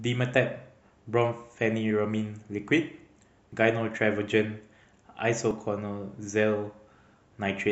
Dimetapp Brompheniramine Liquid Gyno Travogen Isoconazole Nitrate